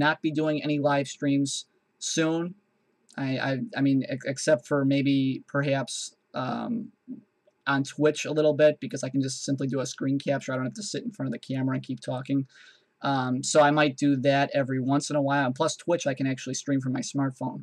not be doing any live streams soon. I, I, I mean, except for maybe perhaps um, on Twitch a little bit because I can just simply do a screen capture. I don't have to sit in front of the camera and keep talking. Um, so I might do that every once in a while. And plus Twitch, I can actually stream from my smartphone,